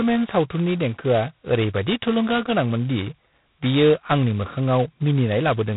सावथुननि देंखोआ ओरैबायदि थुलुंगा गोनांमोनदि बियो आंनि मोखांआव मिनिनाय लाबोदोंमोन।